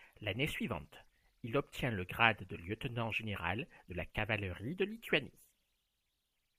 L'année suivante, il obtient le grade de lieutenant général de la cavalerie de Lituanie.